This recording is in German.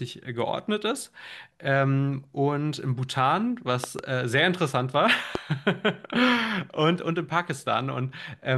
äh, geordnet ist. Ähm, und in Bhutan, was äh, sehr interessant war, und, und in Pakistan. Und